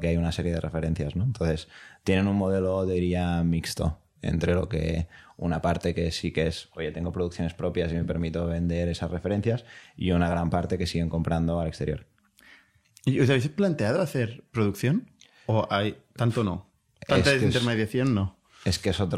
hay una serie de referencias, Entonces, tienen un modelo, diría, mixto entre lo que una parte que sí que es, oye, tengo producciones propias y me permito vender esas referencias, y una gran parte que siguen comprando al exterior. ¿Y os habéis planteado hacer producción? ¿O hay tanto no? ¿Tanta es intermediación no? Es que es otra